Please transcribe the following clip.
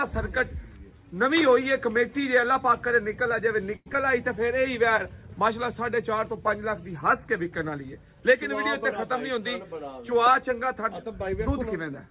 ਦਾ circuit ਨਵੀਂ ਹੋਈ ਹੈ ਕਮੇਟੀ ਜੇ ਅੱਲਾ ਪਾਕ ਕਰੇ ਨਿਕਲ ਆ ਜਾਵੇ ਨਿਕਲ ਆਈ ਤਾਂ ਫਿਰ ਇਹ ਹੀ ਵੈਰ ਮਾਸ਼ਾਅੱਲਾ 4.5 ਤੋਂ 5 ਲੱਖ ਦੀ ਹੱਸ ਕੇ ਵਿਕਣ ਵਾਲੀ ਹੈ ਲੇਕਿਨ ਵੀਡੀਓ ਤੇ ਖਤਮ ਨਹੀਂ ਹੁੰਦੀ ਚੁਆ ਚੰਗਾ ਥੱਟ ਦੁੱਧ ਕਿਵੇਂ ਦਾ